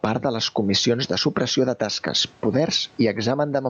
part de les comissions de supressió de tasques, poders i examen de